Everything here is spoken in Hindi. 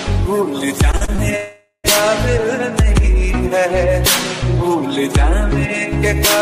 भूल जाने काबिल नहीं है भूल जाने के